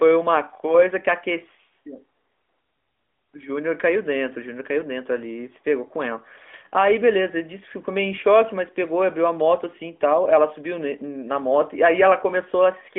foi uma coisa que aqueceu. O Júnior caiu dentro, o Júnior caiu dentro ali e se pegou com ela. Aí, beleza, ele disse que ficou meio em choque, mas pegou, abriu a moto assim e tal. Ela subiu ne- na moto e aí ela começou a se